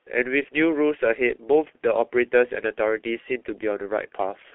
and with new rules ahead both the operators and authorities seem to be on the right path